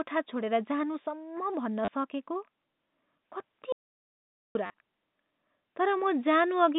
कोठा छोडेर जानुसम्म भन्न सकेको? कति कुरा! तर म जानुअघि